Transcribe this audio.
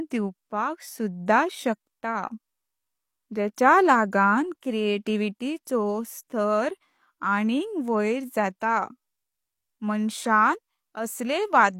दिवपाक सुध्दा शकता जेंचा लागण क्रीएटिविटी चो स्तर आनी वैर जाता। मांशन असले वाध्य